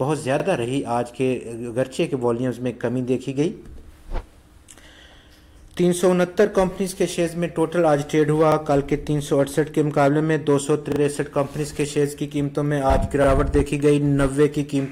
बहुत ज़्यादा रही आज के गर्चे के वॉल्यूम्स में कमी देखी गई तीन सौ उनहत्तर कंपनीज के शेयर्स में टोटल आज ट्रेड हुआ कल के तीन सौ अड़सठ के मुकाबले में दो सौ तिरसठ कंपनीज के शेयर्स की कीमतों में आज गिरावट देखी गई नब्बे की कीमतों